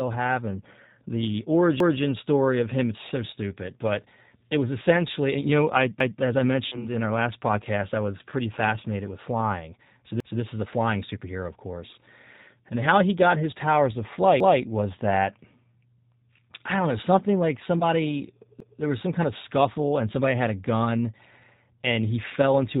have. And the origin story of him, it's so stupid, but it was essentially, you know, I, as I mentioned in our last podcast, I was pretty fascinated with flying. So this is a flying superhero, of course. And how he got his powers of flight was that, I don't know, something like somebody, there was some kind of scuffle and somebody had a gun and he fell into